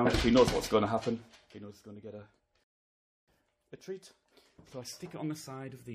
he knows what's going to happen. He knows he's going to get a, a treat. So I stick it on the side of the